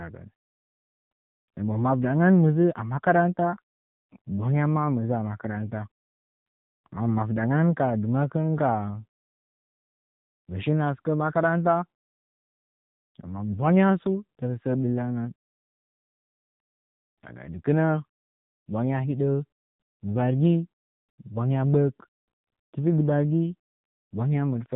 gən mavdangən mɨ dzu a makaranta bwangyan maa mɨ dzu a makaranta ma vdangən ka dɨmə’əkɨn ka gashi a makaranta bwangyan tsu tasə səə ɓillanən daga dɨkɨna bwangya hidə dɨbargi bwangya gbək tifi dɨbargi bwangya mɨdfang